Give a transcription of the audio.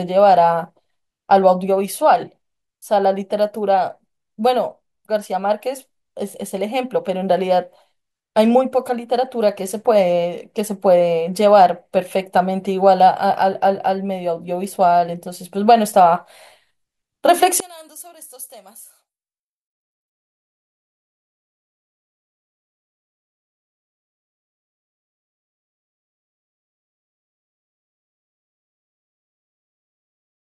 llevar a a lo audiovisual. O sea, la literatura, bueno, García Márquez es, es el ejemplo, pero en realidad hay muy poca literatura que se puede, que se puede llevar perfectamente igual a- a- al, al al medio audiovisual. Entonces, pues bueno, estaba reflexionando sobre estos temas.